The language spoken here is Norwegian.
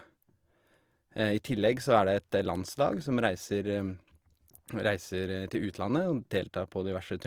I tillegg så er det et landslag som reiser reiser til utlandet og deltar på diverse